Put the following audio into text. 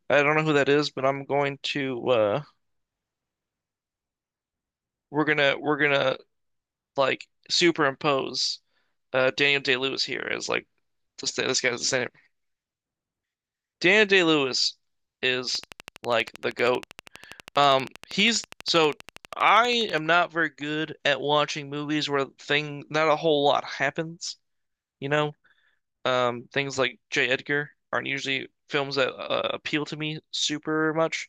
I don't know who that is, but I'm going to uh we're gonna we're gonna like superimpose uh Daniel Day-Lewis here as like this this guy's the same. Daniel Day-Lewis is like the goat. Um, he's so I am not very good at watching movies where thing not a whole lot happens, you know? Um, things like J. Edgar aren't usually films that uh, appeal to me super much,